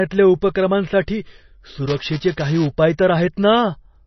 पाण्यातल्या उपक्रमांसाठी सुरक्षेचे काही उपाय तर आहेत ना ?